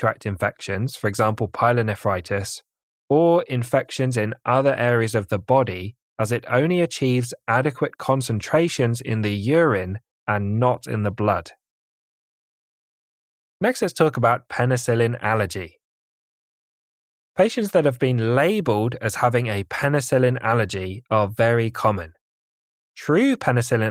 tract infections, for example, pyelonephritis, or infections in other areas of the body, as it only achieves adequate concentrations in the urine and not in the blood. Next, let's talk about penicillin allergy. Patients that have been labeled as having a penicillin allergy are very common. True penicillin